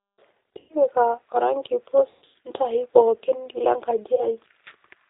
tepika orangi puz ntaai pookin lenkaji ai